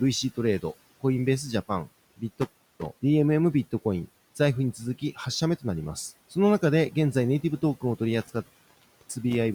SBIVC トレード、コインベースジャパン、ビットト、DMM ビットコイン、財布に続き8社目となります。その中で現在ネイティブトークンを取りSBIVC